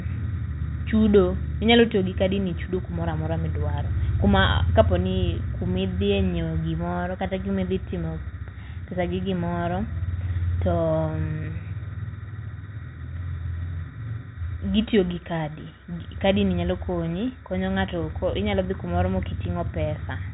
chudo. Inyalo tiyo gi kadini e chudo kumoro amora midwaro. kuma kaponii kumi dhiye nyiewo gimoro kata kumidhi timo pesa gi gimoro to gitiyo gi kadi. Kadini nyalo konyi, konyo ng'ato inyalo dhi kumoro mokiting'o pesa